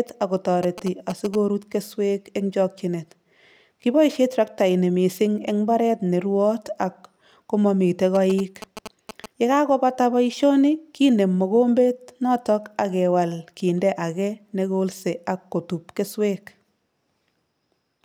ako toreti asi korut kesweek eng chokchinet, kiboisie traktaini mising eng mbaret ne ruot ak komamite koik, yekakobata boisioni kinem mokombet noto ak kewal kinde ake ne kolse ak kotup kesweek.